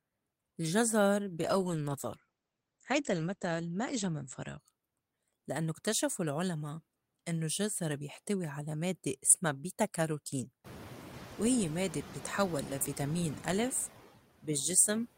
الجّزر بي أوّي النّظر هيدا المتل ما إجا من فراغ، لأنّو اكتشفو العُلما إنّو الجّزر بيحتوي على مادّة إسما بيتاكاروتين وهيّ مادّة بتتحوّل لا فيتامين ألف بالجّسم